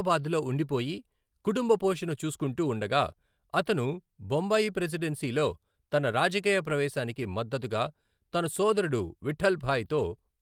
లో ఉండిపోయి కుటుంబ పోషణ చూస్కుంటూ ఉండగా, అతను బొంబాయి ప్రెసిడెన్సీలో తన రాజకీయ ప్రవేశానికి మద్దతుగా తన సోదరుడు విఠల్ భాయ్ తో